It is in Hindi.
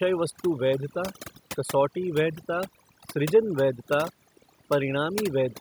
वस्तु वैधता, कसौटी वैधता, सॄजन वैधता, परिणामी